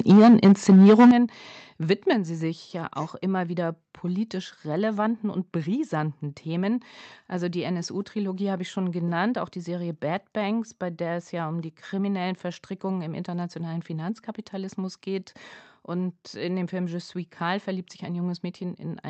Ihren Inszenierungen widmen Sie sich ja auch immer wieder politisch relevanten und brisanten Themen. Also die NSU-Trilogie habe ich schon genannt, auch die Serie Bad Banks, bei der es ja um die kriminellen Verstrickungen im internationalen Finanzkapitalismus geht. Und in dem Film Je suis Karl verliebt sich ein junges Mädchen in